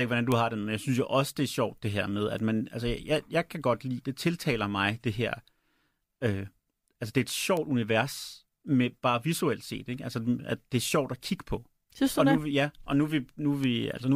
ikke, hvordan du har det, men jeg synes jo også, det er sjovt det her med, at man, altså jeg, jeg kan godt lide, det tiltaler mig, det her, øh, altså det er et sjovt univers, med bare visuelt set, ikke? Altså, at det er sjovt at kigge på. Synes du og nu, Ja, og nu er, vi, nu, er vi, altså, nu